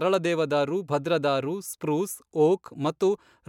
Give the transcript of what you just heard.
ಸರಳ ದೇವದಾರು, ಭದ್ರದಾರು, ಸ್ಪ್ರೂಸ್, ಓಕ್ ಮತ್ತು